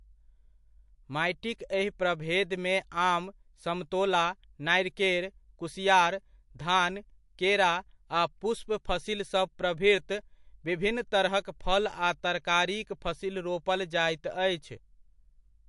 माटिक एहि प्रभेदमे आम, समतोला, नारिकेर, कुसिआर, धान, केरा आ पुष्प फसिलसभ प्रभृत विभिन्न तरहक फल आ तरकारीक फसिल रोपल जाइत अछि।